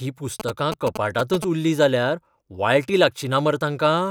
हीं पुस्तकां कपाटांतच उल्लीं जाल्यार वाळटी लागचिना मरे तांकां?